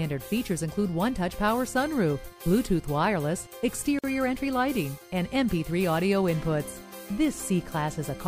standard features include one-touch power sunroof, Bluetooth wireless, exterior entry lighting, and MP3 audio inputs. This C-Class is a